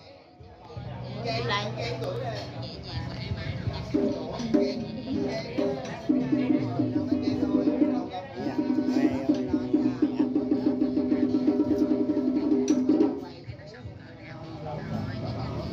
Vậy là em tuổi